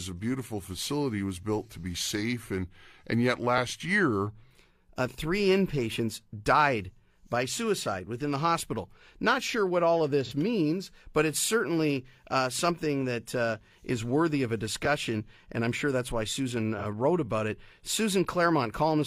is a beautiful facility, was built to be safe, and and yet last year, uh, three inpatients died by suicide within the hospital. Not sure what all of this means, but it's certainly uh, something that uh, is worthy of a discussion, and I'm sure that's why Susan uh, wrote about it. Susan Clairmont, columnist